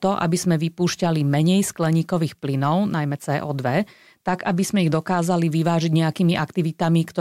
to, aby sme vypúšťali menej skleníkových plynov, najmä CO2, tak aby sme ich dokázali vyvážiť nejakými aktivitami,